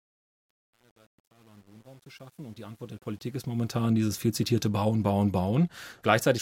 sind, äh, dann ist es einerseits bezahlbaren Wohnraum zu schaffen und die Antwort der Politik ist momentan dieses viel zitierte Bauen, Bauen, Bauen. Gleichzeitig